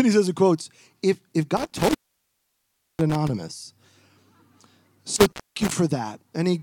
Then he says in quotes, if, if God anonymous. So for that. And he